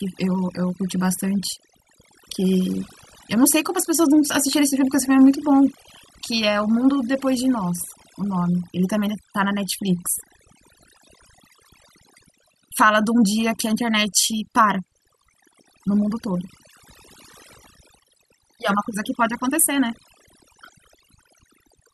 que eu, eu curti bastante, que eu não sei como as pessoas não assistiram esse filme, porque esse filme é muito bom, que é O Mundo Depois de Nós, o nome. Ele também tá na Netflix. Fala de um dia que a internet para no mundo todo. E é uma coisa que pode acontecer, né?